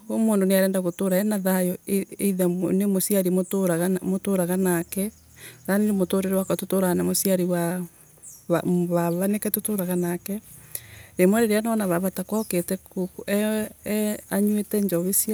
koguo mundu niarenda gukorwa ena thayu, either timuciari muturaga nake. Tanie muturire wakwa tuturaga na mudari wa vava nike tuturaga nake. Riria nana vava nitakwa aukite anguite njovi